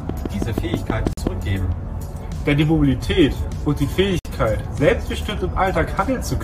diese Fähigkeiten zurückgeben. Denn die Mobilität und die Fähigkeit, selbstbestimmt im Alltag handeln zu